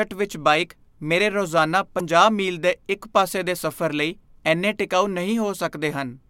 ਵਿੱਚ ਬਾਈਕ ਮੇਰੇ ਰੋਜ਼ਾਨਾ ਪੰਜਾਹ ਮੀਲ ਦੇ ਇੱਕ ਪਾਸੇ ਦੇ ਸਫ਼ਰ ਲਈ ਇੰਨੇ ਟਿਕਾਊ ਨਹੀਂ ਹੋ ਸਕਦੇ ਹਨ